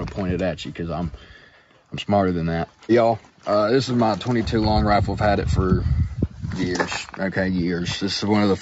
to point it at you because I'm, I'm smarter than that. Y'all, uh, this is my 22 long rifle. I've had it for years, okay, years. This is one of the